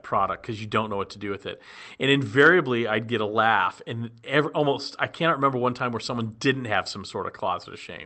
product because you don't know what to do with it. And invariably, I'd get a laugh, and every, almost I cannot remember one time where someone didn't have some sort of closet of shame.